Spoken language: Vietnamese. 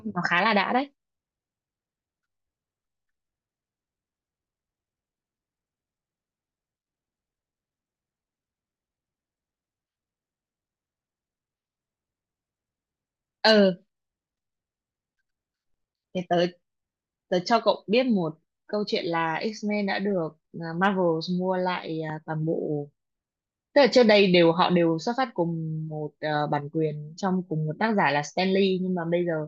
nó khá là đã đấy ờ thì tớ tớ cho cậu biết một câu chuyện là X-Men đã được à, Marvel mua lại à, toàn bộ Tức là trước đây đều họ đều xuất phát cùng một ờ, bản quyền trong cùng một tác giả là Stanley nhưng mà bây giờ